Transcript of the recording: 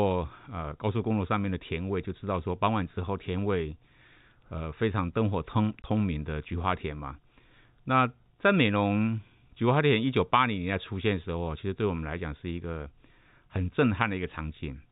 过呃高速公路上面的田尾，就知道说傍晚之后田尾呃非常灯火通通明的菊花田嘛。那在美浓菊花田一九八零年代出现的时候，其实对我们来讲是一个很震撼的一个场景。